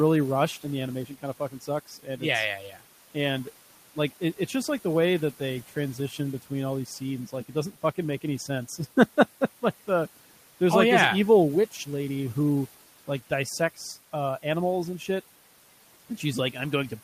really rushed and the animation kind of fucking sucks and yeah yeah yeah and like it, it's just like the way that they transition between all these scenes like it doesn't fucking make any sense like the there's oh, like yeah. this evil witch lady who like dissects uh, animals and shit and she's like i'm going to